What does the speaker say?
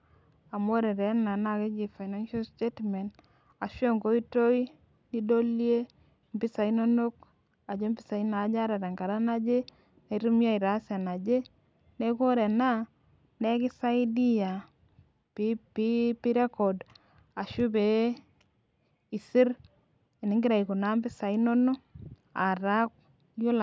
,amu ore taa ena na keji financial statement, ashu enkoitoi nidolie mpisai inono aajo mpisai aja ata tenkata naje, aitumia ass ena je niaku ore ena na ikisaidia apik record, ashu pe isir eningira aikuna mpisai inono ata iyiolo